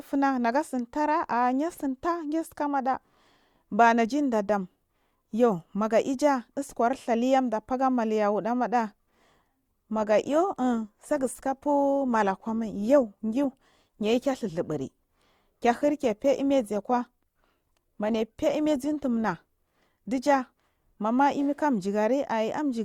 dufuna nayatsin naga tsin tara a aya tsinta a dasika amniada banatin dam ya maga ija uskur idhaliya jatah ga malya wudamada magayu in saksika fumai akwamai yaudiyu yayuke dhuzuburi kehir kefe imiazaikwa maya fe imir aku untumna diga fazutuha mam